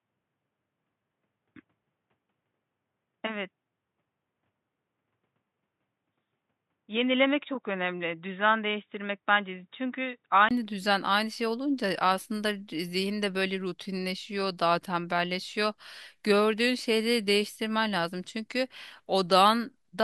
Evet. Yenilemek çok önemli. Düzen değiştirmek bence. Çünkü aynı düzen, aynı şey olunca aslında zihin de böyle rutinleşiyor, daha tembelleşiyor. Gördüğün şeyleri değiştirmen lazım. Çünkü odağın